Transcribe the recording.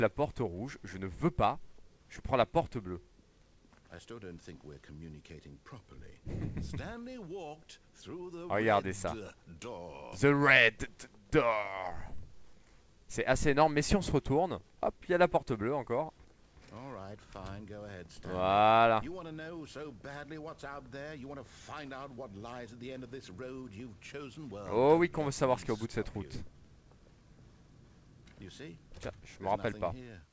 la porte rouge, je ne veux pas, je prends la porte bleue. I still don't think we're communicating properly. Stanley walked through the oh, red door. The red door. C'est assez énorme, mais si on se retourne, hop, il y a la porte bleue encore. All right, fine, go ahead, Stanley. Voilà. You want to know so badly what's out there? You want to find out what lies at the end of this road you've chosen? Well, oh oui, qu'on veut savoir ce qu'il y a au bout de cette route. You see? je me rappelle pas.